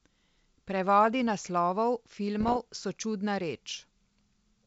Prevodi naslovov filmov so čudna reč.